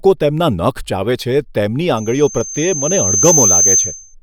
તેમના નખ ચાવે છે તેમની આંગળીઓ પ્રત્યે મને અણગમો લાગે છે.